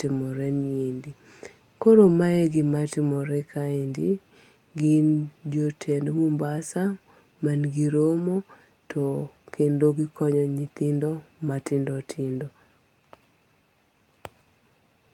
timoreniendi ,koro mae e gimatimore kaendi, gin jotend Mombasa mangi romo to kendo gikonyo nyithindo matindo tindo.